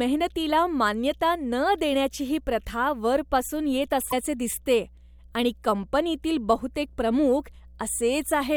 मेहनतीला मान्यता न देण्याची ही प्रथा वरपासून येत असल्याचे दिसतेय आणि कंपनीतील बहुतेक प्रमुख असेच